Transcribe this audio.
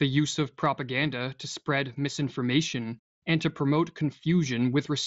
the use of propaganda to spread misinformation and to promote confusion with